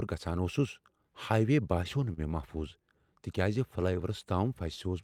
گژھان اوسس ،ہایوے باسیوٚو نہٕ مےٚ محفوظ تکیازِ فلیورس تام پھسیوس